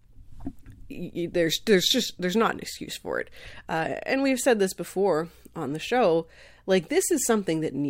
there's there's just there's not an excuse for it uh, and we've said this before on the show like this is something that